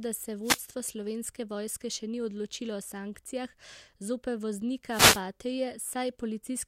da se vodstvo Slovenske vojske še ni odločilo o sankcijah zoper voznika patrie, saj policijski